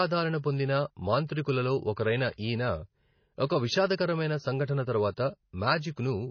ప్రజాదరణ పొందిన మాంత్రికులలో ఒకరైన ఈయన ఒక విషాదకరమైన సంఘటన తరువాత మ్యాజిక్ను